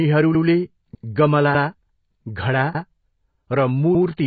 उनीहरूले गमला, घडा र मूर्ति